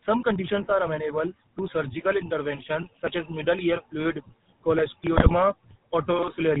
Some conditions are amenable to surgical intervention such as middle ear fluid, cholesteatoma, otosclerosis.